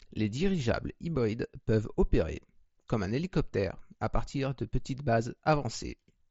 Les dirigeables hybrides peuvent opérer, comme un hélicoptère, à partir de petites bases avancées.